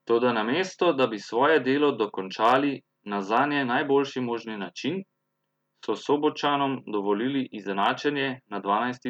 Toda namesto, da bi svoje delo dokončali na zanje najboljši možni način, so Sobočanom dovolili izenačenje na dvanajsti